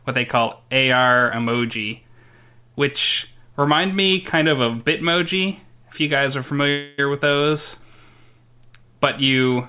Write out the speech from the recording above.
what they call AR emoji, which remind me kind of of Bitmoji, if you guys are familiar with those. But you